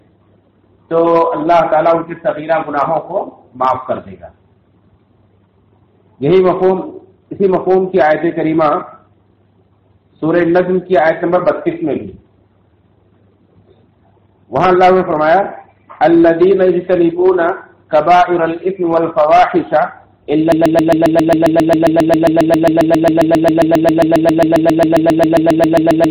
तो अल्लाह ताला उनके कबीरा गुनाहों को माफ कर देगा यही मफहम इसी मफहम की आयत करीमा सूर्य नज्म की आयत नंबर बत्तीस में भी वहां अल्लाह ने फरमाया अल्लदीन नजीबू न इस्म वल फवाहिश